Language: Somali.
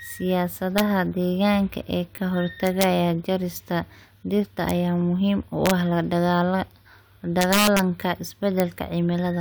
Siyaasadaha deegaanka ee ka hortagaya jarista dhirta ayaa muhiim u ah la dagaalanka isbedelka cimilada.